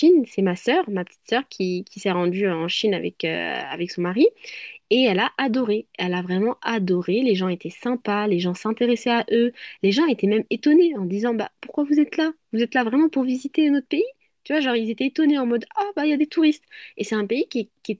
Chine, c'est ma sœur, ma petite sœur, qui, qui s'est rendue en Chine avec, euh, avec son mari. Et elle a adoré, elle a vraiment adoré, les gens étaient sympas, les gens s'intéressaient à eux, les gens étaient même étonnés en disant bah pourquoi vous êtes là? Vous êtes là vraiment pour visiter notre pays? Tu vois, genre ils étaient étonnés en mode ah bah il y a des touristes. Et c'est un pays qui est, qui est